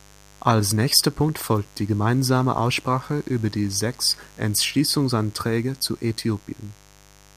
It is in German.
Als nächster Punkt folgt die gemeinsame Aussprache über die sechs Entschließungsanträge zu Äthiopien.